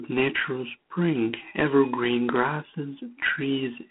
natural spring, evergreen grasses, trees